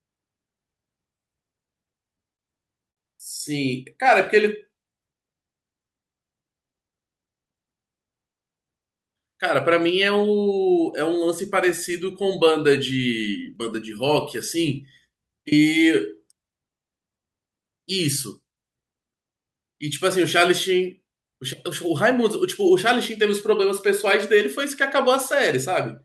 Sim. Cara, porque ele, cara, para mim é o é um lance parecido com banda de banda de rock assim, e isso. E tipo assim, o Charlie Sheen, o, Cha- o Raimundo, o, tipo, o Charlie Sheen teve os problemas pessoais dele, foi isso que acabou a série, sabe?